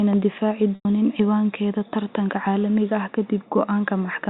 inaanay difaaci doonin cinwaankeeda tartanka caalamiga ah kadib go'aanka